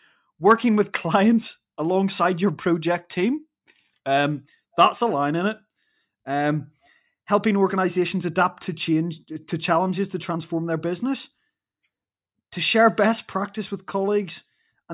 working with clients alongside your project team. Um, that's a line in it. Um, helping organizations adapt to change to challenges to transform their business, to share best practice with colleagues, and